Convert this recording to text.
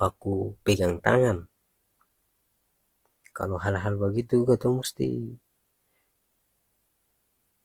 baku pegang tangan, kalu hal-hal bagitu katong musti